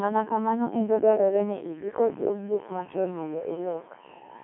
Mana kamano endo dwarore ni ibii kod log book machon mondo ilok.